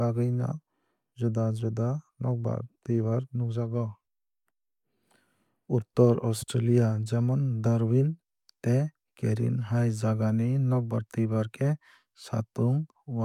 bagwui no juda juda nokbar twuibar nukjago. Uttor australia jemon darwin tei carin hai jaga ni nokbar twuibar khe satung